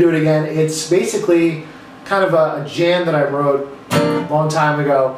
to do it again. It's basically kind of a, a jam that I wrote a long time ago.